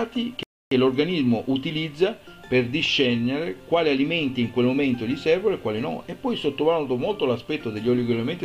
dati che l'organismo utilizza per discernere quali alimenti in quel momento gli servono e quali no. E poi sottovaluto molto l'aspetto degli oligoelementi